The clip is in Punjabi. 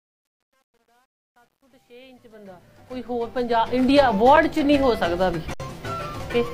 ਇੰਨੇ ਇੰਨਾ ਬੰਦਾ 7 ਫੁੱਟ 6 ਇੰਚ ਬੰਦਾ ਕੋਈ ਹੋਰ ਪੰਜਾਬ ਇੰਡੀਆ ਅਵਾਰਡ ਚ ਨਹੀਂ ਹੋ ਸਕਦਾ ਵੀ ਬਟ